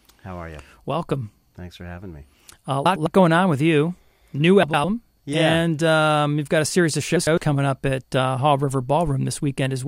How are you? Welcome. Thanks for having me. A lot going on with you. New album. Yeah. And um, you've got a series of shows coming up at uh, Haw River Ballroom this weekend as